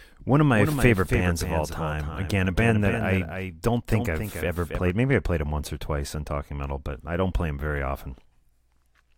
One of my favorite bands of all time. Again, a band that I don't think I've ever played. Maybe I played them once or twice on Talking Metal, but I don't play them very often.